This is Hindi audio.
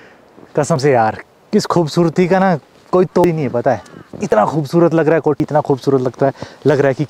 कसम से यार किस खूबसूरती का ना कोई तोड़ ही नहीं है पता है इतना खूबसूरत लग रहा है कोठी इतना खूबसूरत लगता है लग रहा है कि